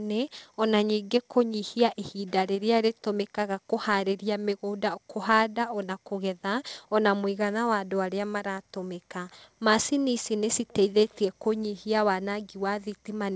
ona ningĩ kũnyihia ihinda rĩrĩa rĩtũmĩkaga kũharĩria mĩgũnda, kũhanda ona kũgetha, ona mũigana wa andũ arĩa maratũmĩka. Macini ici nĩ citeithĩtie kũnyihia wanangi wa thitima